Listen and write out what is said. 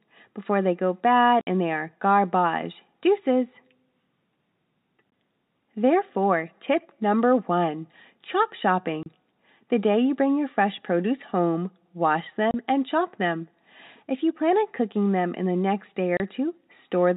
before they go bad and they are garbage. Deuces! Therefore, tip number one chop shopping. The day you bring your fresh produce home, wash them and chop them. If you plan on cooking them in the next day or two, store